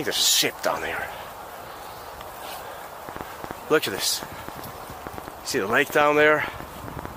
there's a ship down there. Look at this. See the lake down there?